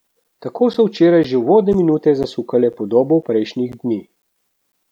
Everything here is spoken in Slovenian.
Tako so včeraj že uvodne minute zasukale podobo prejšnjih dni.